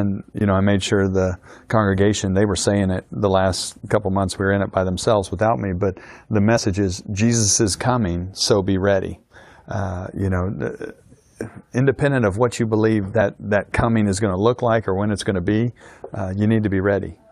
you know, I made sure the congregation, they were saying it the last couple months we were in it by themselves without me, but the message is Jesus is coming, so be ready. Uh, you know, independent of what you believe that that coming is going to look like or when it's going to be, uh, you need to be ready.